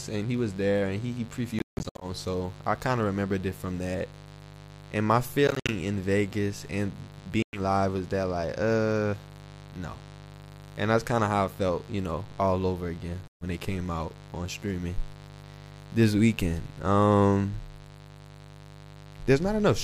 and he was there and he, he previewed the song, so I kind of remembered it from that. And my feeling in Vegas and being live was that like, uh, no. And that's kind of how I felt, you know, all over again when it came out on streaming this weekend. Um, there's not enough